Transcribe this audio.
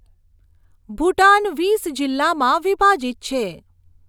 ભૂટાન વીસ જિલ્લામાં વિભાજિત છે.